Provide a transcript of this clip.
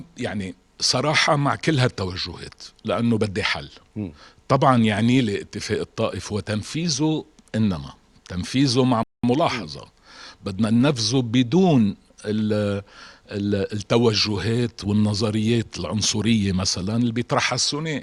يعني صراحة مع كل هالتوجهات لأنه بدي حل طبعا يعني لاتفاق الطائف وتنفيذه إنما تنفيذه مع ملاحظة بدنا ننفذه بدون التوجهات والنظريات العنصرية مثلا اللي بيطرحها الثنائي